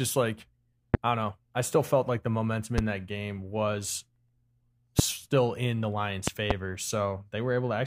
just like I don't know. I still felt like the momentum in that game was still in the Lions' favor, so they were able to